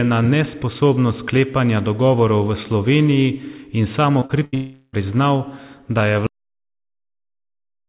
na nesposobnost sklepanja dogovorov v Sloveniji in samokritično priznal, da je